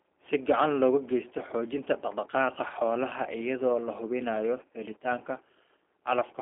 Si gacan looga geysto xoojinta dhaq-dhaqaaqa xoolaha iyadoo la hubinayo helitaanka calafka